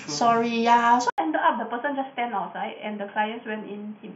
sorry ya so ended up the person just stand outside and the clients went in himself